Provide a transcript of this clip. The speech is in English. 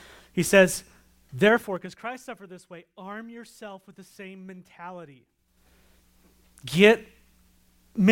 he says, Therefore, because Christ suffered this way, arm yourself with the same mentality. Get